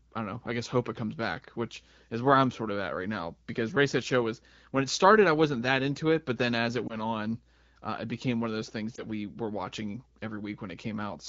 I don't know. I guess hope it comes back, which is where I'm sort of at right now. Because Ready Set Show was when it started, I wasn't that into it, but then as it went on, uh, it became one of those things that we were watching every week when it came out.